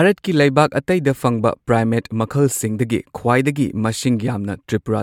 ꯚꯥꯔꯠꯀꯤ ꯂꯩꯕꯥꯛ ꯑꯇꯩꯗ ꯐꯪꯕ ꯄ꯭ꯔꯥꯏꯃꯦꯠ ꯃꯈꯜꯁꯤꯡꯗꯒꯤ ꯈ꯭ꯋꯥꯏꯗꯒꯤ ꯃꯁꯤꯡ ꯌꯥꯝꯅ ꯇ꯭ꯔꯤꯄꯨꯔꯥꯗ